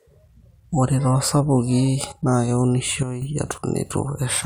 ore toosupuki naa keunishioi eton eitu esha